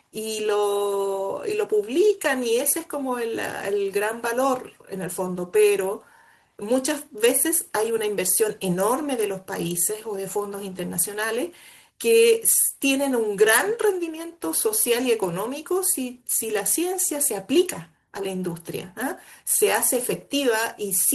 y lo, y lo publican y ese es como el, el gran valor en el fondo, pero muchas veces hay una inversión enorme de los países o de fondos internacionales que s- tienen un gran rendimiento social y económico si, si la ciencia se aplica a la industria, ¿ah? Se hace efectiva y